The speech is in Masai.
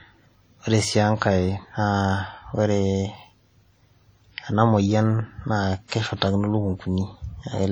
ore sii enkae naa ore, ena moyian naa keshurtakino lukunkuni, naa kelelek